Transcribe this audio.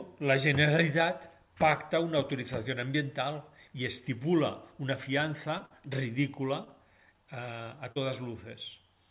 la generalidad pacta una autorización ambiental y estipula una fianza ridícula eh, a todas luces.